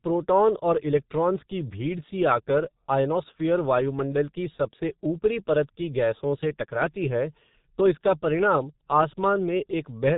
proton और electrons की भीड़ सी आकर, आयनॉस्फ़ीयर वायुमण्डल की सबसे ऊपरी परत की गैसों से टकराती है, तो इसका परिणाम, आसमान में एक बेह